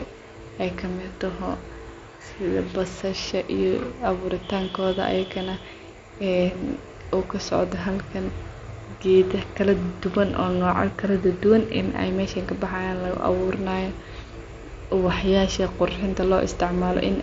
aay kamid toho sidhaa basasha iyo abuurtan koodha ayakana een kusocdo geedha kaladuwaan oo noocyo kaladuduwaan aay meshan kabaxayan oo lagu aburnayo ubaxyasha qurxinta loo isticmaalo in